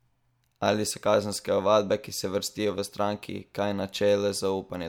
Ali so kazenske ovadbe, ki se vrstijo, v stranki kaj načele zaupanje